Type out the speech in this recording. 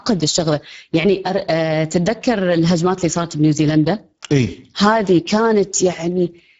الشغله يعني آه، تتذكر الهجمات اللي صارت بنيوزيلندا اي هذه كانت يعني